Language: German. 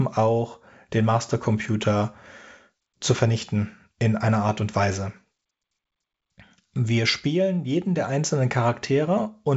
auch den Master Computer zu vernichten in einer Art und Weise. Wir spielen jeden der einzelnen Charaktere